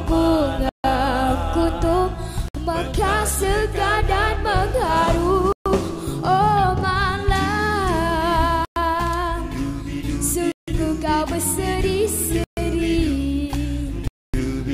bunga kutub Maka segar dan mengharu.